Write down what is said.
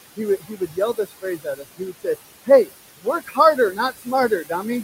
He would, he would yell this phrase at us. He would say, Hey, work harder, not smarter, dummy.